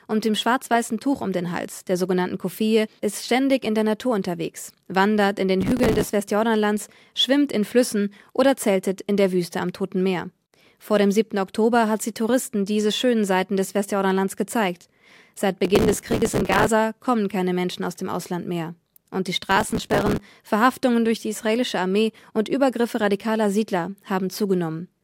und dem schwarz-weißen Tuch um den Hals, der sogenannten Kofie, ist ständig in der Natur unterwegs, wandert in den Hügeln des Westjordanlands, schwimmt in Flüssen oder zeltet in der Wüste am Toten Meer. Vor dem 7. Oktober hat sie Touristen diese schönen Seiten des Westjordanlands gezeigt. Seit Beginn des Krieges in Gaza kommen keine Menschen aus dem Ausland mehr. Und die Straßensperren, Verhaftungen durch die israelische Armee und Übergriffe radikaler Siedler haben zugenommen.